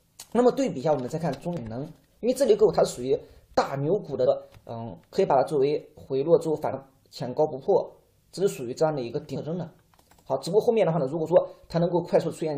那么对比一下，我们再看中能，因为这类个股它属于。大牛股的个，嗯，可以把它作为回落之后反弹，前高不破，这是属于这样的一个顶特征的。好，只不过后面的话呢，如果说它能够快速出现